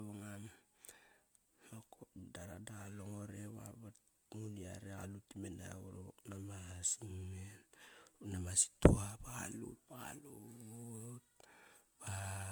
mavangam. Nokop madara da qalengo re vavat, nguna yare qalut ki mena uri wok na ma simen vanani ama situa ba qalut ba qalut bap